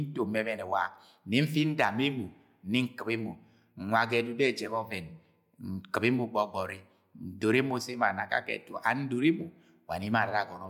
nto wa nẹ nfi nda ma emo nni nkɨp emo, nwa ga ẹdudu yẹ ẹjẹgẹ ọvẹn nkɨp emo gbọgbori, ndoro emo sẹ emo ana ga akakẹ ẹtu, and ndoro emo wa ne emo ane ara agọnọ